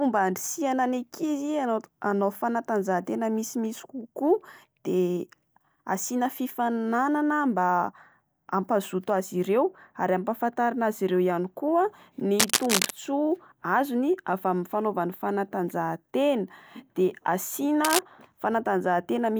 fomba andrisihana ny ankizy hanao- hanao fanatanjahatena misimisy kokoa: de asiana fifaninanana mba hampazoto azy ireo. Ary ampafatarina azy ireo ihany koa ny tombotsoa azony avy amin'ny fanaovana fanatanjahatena. De asiana fanatanjahatena